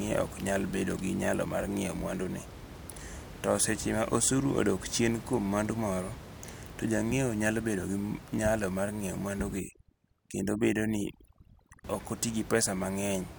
janyiewo ok nyal bedo gi nyalo mar nyiewo mwanduno, to seche ma osuru odok chien kuom mwandu moro to janyiewo nyalo bedo gi nyalo ma nyiewo mwandugi kendo bedoni okoti gi pesa mange'ny.